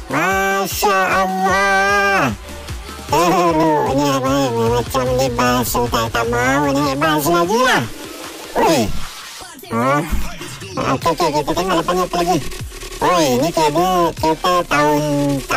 Masya Allah. Teruknya main macam ni basuh tak, tak mau naik basuh lagi lah. Ui, Oh. Oh, Okey okey kita tengok depannya apa lagi. oh, ni kereta kereta tahun